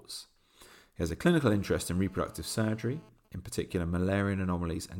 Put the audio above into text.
He has a clinical interest in reproductive surgery, in particular Müllerian anomalies and